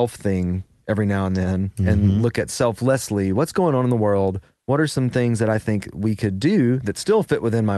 thing every now and then mm-hmm. and look at selflessly what's going on in the world. What are some things that I think we could do that still fit within my